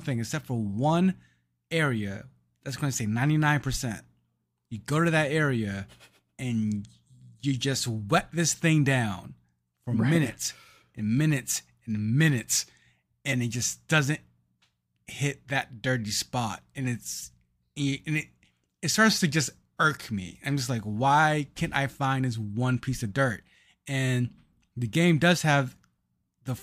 thing except for one area that's going to say 99%. You go to that area and you just wet this thing down for right. minutes and minutes and minutes and it just doesn't hit that dirty spot and it's and it it starts to just irk me. I'm just like, why can't I find this one piece of dirt? And the game does have the